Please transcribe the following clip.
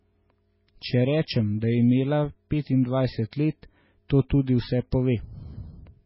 Če rečem, da je imela petindvajset let, to tudi vse pove.